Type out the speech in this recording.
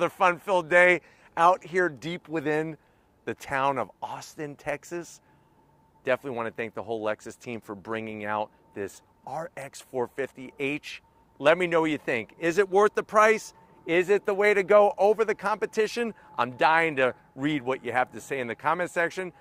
fun-filled day out here deep within the town of Austin, Texas. Definitely want to thank the whole Lexus team for bringing out this RX 450H. Let me know what you think. Is it worth the price? Is it the way to go over the competition? I'm dying to read what you have to say in the comment section.